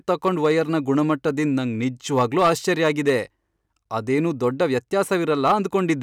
ತಕೊಂಡ್ ವಯರ್ನ ಗುಣಮಟ್ಟದಿಂದ್ ನಂಗ್ ನಿಜ್ವಾಗ್ಲೂ ಆಶ್ಚರ್ಯ ಆಗಿದೆ. ಅದೇನು ದೊಡ್ಡ ವ್ಯತ್ಯಾಸವಿರಲ್ಲ ಅಂದ್ಕೊಂಡಿದ್ದೆ!